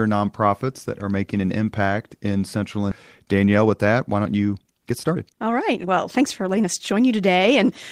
nonprofits that are making an impact in Central Danielle, with that, why don't you get started. All right. Well, thanks for letting us join you today. And